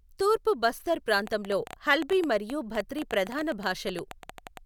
తూర్పు బస్తర్ ప్రాంతంలో హల్బీ మరియు భత్రి ప్రధాన భాషలు.